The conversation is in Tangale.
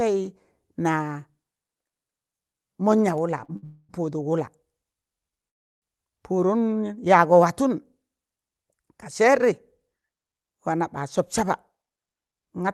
ọkẹị na, mọn ya wụla n pụụdụk wụla, pụụdụm yaagọ watọn, ga sẹẹrị wana ɓa sọp saba nga